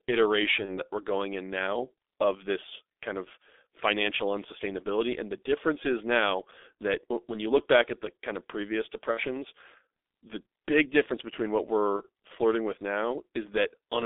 iteration that we're going in now of this kind of financial unsustainability. And the difference is now that w- when you look back at the kind of previous depressions, the big difference between what we're flirting with now is that